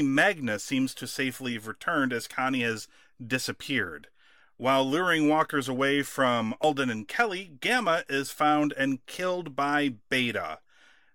Magna seems to safely have returned as Connie has disappeared. While luring walkers away from Alden and Kelly, Gamma is found and killed by Beta.